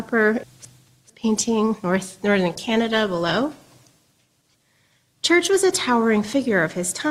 upper painting, North, northern Canada below. Church was a towering figure of his